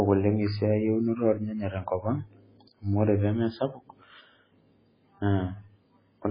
oleng esiai eunoto ornyanya tenkop ang, amu ore pemesapuk, naa ore